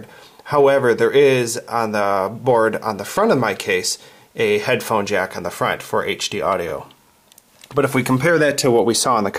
However, there is on the board on the front of my case a headphone jack on the front for HD audio. But if we compare that to what we saw on the